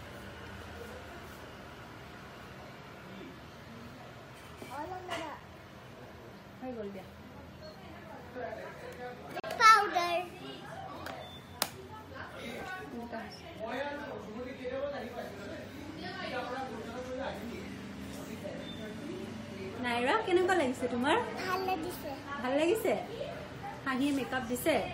হৈ গ'ল দিয়া পাউডাৰ নাইৰা কেনেকুৱা লাগিছে তোমাৰ ভাল লাগিছে হাঁহিয়ে মেকআপ দিছে